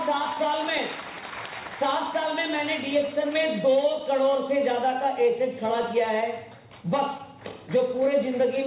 सात साल में सात साल में मैंने डीएक्सएम में दो करोड़ से ज्यादा का एसेट खड़ा किया है बस जो पूरे जिंदगी